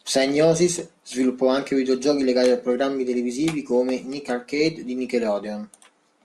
Psygnosis sviluppò anche videogiochi legati a programmi televisivi come "Nick Arcade" di Nickelodeon.